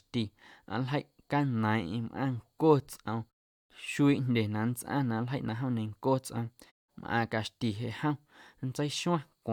caxti nljeiꞌ naneiiⁿꞌeiⁿ mꞌaⁿ nco tsꞌoom xuiiꞌ jndye na nntsꞌaⁿ na nljeiꞌ na jom neiⁿnco tsꞌoom mꞌaaⁿ caxti jeꞌ jom nntseixuaⁿ